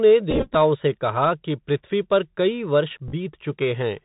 ने देवताओं से कहा कि पृथ्वी पर कई वर्ष बीत चुके हैं।